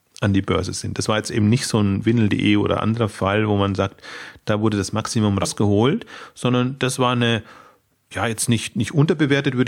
an die Börse sind. Das war jetzt eben nicht so ein Windel.de oder anderer Fall, wo man sagt, da wurde das Maximum rausgeholt, sondern das war eine, ja, jetzt nicht, nicht unterbewertet, würde